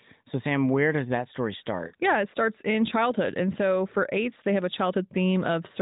So, Sam, where does that story start? Yeah, it starts in childhood. And so for 8s, they have a childhood theme of